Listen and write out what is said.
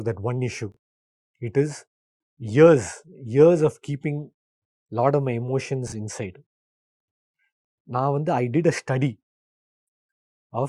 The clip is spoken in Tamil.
of that one issue it is years years of keeping lot of my emotions inside நான் வந்து I did a study of